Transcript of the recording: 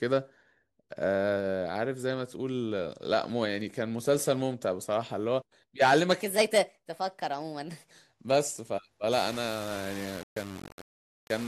وكده آه عارف زي ما تقول لا مو يعني كان مسلسل ممتع بصراحة اللي هو بيعلمك ازاي ت... تفكر عموما بس ف... فلا انا أنا يعني كان